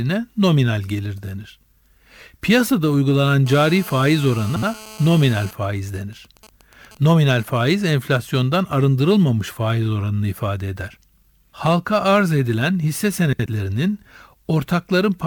nominal gelir denir. Piyasada uygulanan cari faiz oranına nominal faiz denir. Nominal faiz enflasyondan arındırılmamış faiz oranını ifade eder. Halka arz edilen hisse senetlerinin ortakların